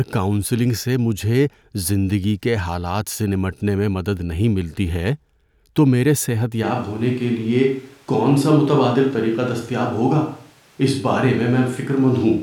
Counselling سے مجھے زندگی کے حالات سے نمٹنے میں مدد نہیں ملتی ہے تو میرے صحت یاب ہونے کے لیے کون سا متبادل طریقہ دستیاب ہوگا، اس بارے میں میں فکر مند ہوں۔